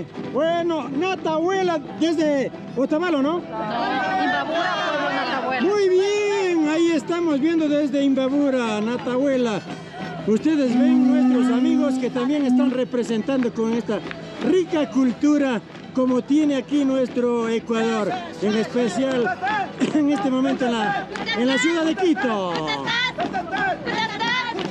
Bueno, Natabuela desde Otamalo, ¿no? No, muy bien, ahí estamos viendo desde Imbabura, Natahuela. Ustedes ven nuestros amigos que también están representando con esta rica cultura como tiene aquí nuestro Ecuador, en especial en este momento en la, en la ciudad de Quito.